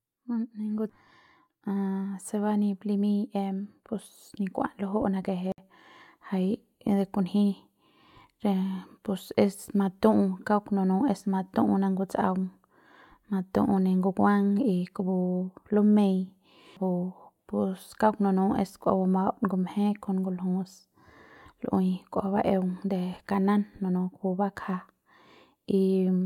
Nguts'aung se ba nip limiñ em pus ni kua luju'u nakeje jai e de kunji re pus es matu'u kauk nunu es matu'u ne nguts'aung matu'u ne ngukuang y kupu lumeiñ rapu pus kauk nunu es kua bumaut ngumje kon nguljus lu'ui kua baeung de kanan nunum pubakja y